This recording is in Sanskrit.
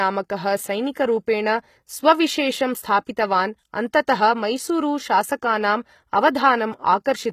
नामकः, सैनिकरूपेण स्वविशेषं स्थापितवान्, अन्ततः मैसूरु शासकानां अवधानम् आकर्षितवान्।